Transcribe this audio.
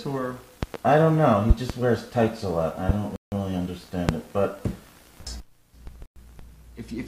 or? I don't know. He just wears tights a lot. I don't really understand it, but if if